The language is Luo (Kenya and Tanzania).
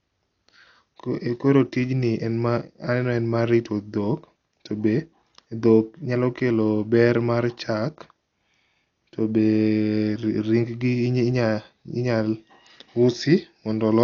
Koro tijni aneno en mar rito dhok, to be dhok nyalo kelo ber mar chak tobe ring gi inyal usi mondo olos